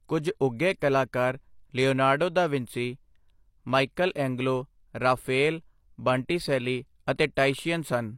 ਕੁੱਝ ਉੱਘੇ ਕਲਾਕਾਰ Leonardo da Vinci Michelangelo Raphael Botticelli ਅੇਤ ਟਾਇਸ਼ੀਅਨ ਸਨ।